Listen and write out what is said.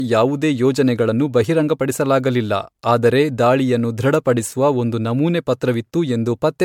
ಯಾವುದೇ ಯೋಜನೆಗಳನ್ನು ಬಹಿರಂಗಪಡಿಸಲಾಗಲಿಲ್ಲ, ಆದರೆ ದಾಳಿಯನ್ನು ಧೃಡಪಡಿಸುವ ಒಂದು ನಮೂನೆ ಪತ್ರವಿತ್ತು ಎಂದು